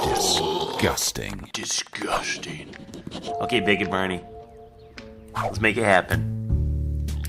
like old? Disgusting. Disgusting. Okay, Big and Barney. Let's make it happen.